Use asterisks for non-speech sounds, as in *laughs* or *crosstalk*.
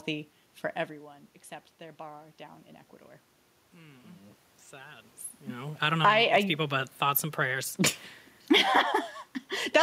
healthy for everyone except their bar down in Ecuador. Mm, mm. Sad. You know, I don't know I, I, people, but thoughts and prayers. *laughs* *laughs* *laughs* That's